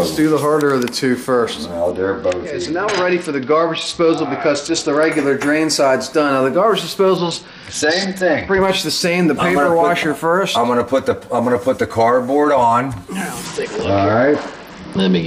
Let's do the harder of the two first. Well, they're both. Okay, so now we're ready for the garbage disposal because just the regular drain side's done. Now the garbage disposal's same thing. Pretty much the same. The paper washer first. I'm gonna put the I'm gonna put the cardboard on. Now let's take a look. All here. right. Let me